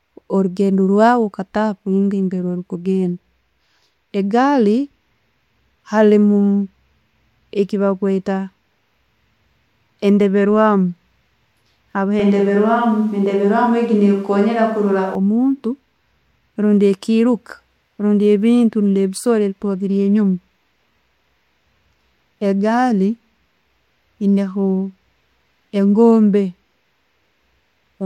Orugendo rwawe okataha kurungi namberi orikugenda. Agaali halimu ekyabakweta endabwirwaamu. Habwe endabirwamu, endabirwamu ne'kukonjela kurola omuntu rundi ekiruuka rundi ebintu rundi ebisooro ebiiri enjuma. Egaali, eyineho engombe,